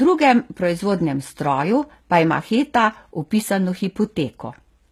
drugem proizvodnem stroju pa ima Heta vpisano hipoteko.